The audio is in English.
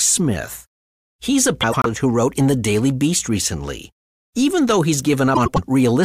Smith. He's a pilot who wrote in the Daily Beast recently. Even though he's given up on realistic